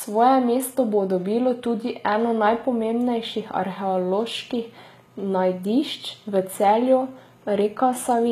Svoje mesto bo dobilo tudi eno najpomembnejših arheoloških najdišč v Celju, reka